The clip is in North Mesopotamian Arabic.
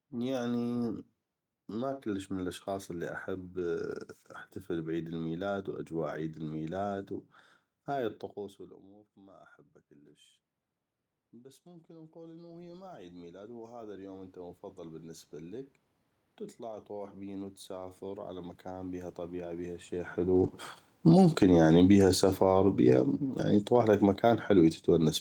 يعني ما كلش من الاشخاص اللي احب احتفل بعيد الميلاد واجواء عيد الميلاد هاي الطقوس والامور ما احبه كلش بس ممكن نقول انو هو ما عيد ميلاد هو هذا اليوم انو انته مفضل بالنسبه الك تطلع تغوح بينو تسافر على مكان بيها طبيعه بيها فدشي حلو ممكن يعني بيها سفر تغوحلك مكان حلوي تتونس